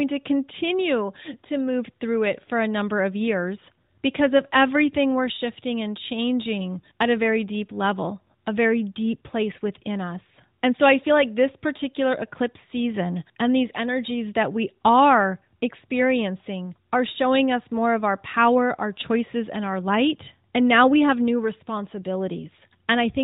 to continue to move through it for a number of years because of everything we're shifting and changing at a very deep level, a very deep place within us. And so I feel like this particular eclipse season and these energies that we are experiencing are showing us more of our power, our choices, and our light. And now we have new responsibilities. And I think